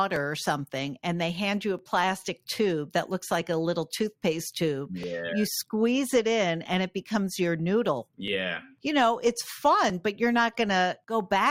water or something and they hand you a plastic tube that looks like a little toothpaste tube yeah. you squeeze it in and it becomes your noodle yeah you know it's fun but you're not going to go back